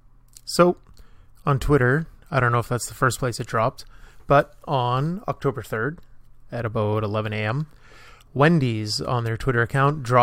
So on Twitter, I don't know if that's the first place it dropped, but on October 3rd at about 11 a.m., Wendy's on their Twitter account